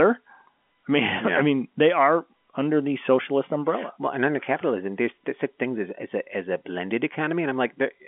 I mean, yeah. I mean, they are under the socialist umbrella. Well, and under capitalism, there's, there's such things as as a, as a blended economy, and I'm like, there,